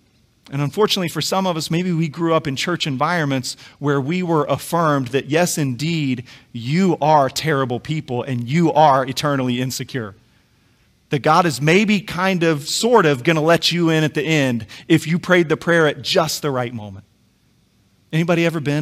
And unfortunately, for some of us, maybe we grew up in church environments where we were affirmed that, yes, indeed, you are terrible people and you are eternally insecure. That God is maybe kind of, sort of, going to let you in at the end if you prayed the prayer at just the right moment. Anybody ever been